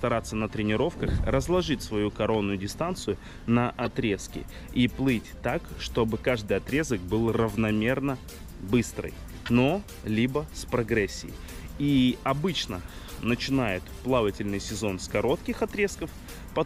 постараться на тренировках разложить свою коронную дистанцию на отрезки и плыть так, чтобы каждый отрезок был равномерно быстрый, но либо с прогрессией. И обычно начинает плавательный сезон с коротких отрезков,